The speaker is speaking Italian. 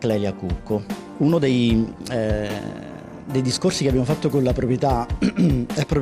Clelia Cucco. Uno dei, eh, dei discorsi che abbiamo fatto con la proprietà è proprio